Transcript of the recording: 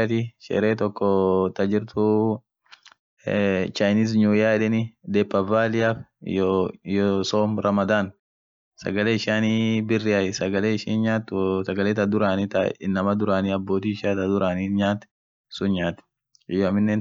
Sheree toko thaa jirthuu eee chainiz new year yedheni depar valiaf iyo saum ramadhan sagale ishian birria sagale ishin nyathu woo sagale thaa dhurani thaa inamaa dhuran abothi ishia tha dhurani nyathee suun nyathe iyoo aminen